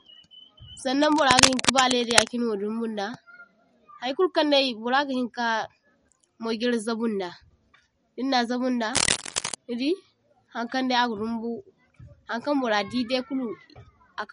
Saŋ naŋ bora gahinka ba leda yachine wo dumbunda, hay kulkaŋ dai bora gahinka mojirai zabunda, dinna zabunda nidi haŋ kaŋ dai aga dumbu Haŋ kaŋ bora didai kulu